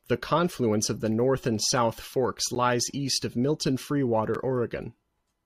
The confluence of the North and South Forks lies east of Milton-Freewater, Oregon.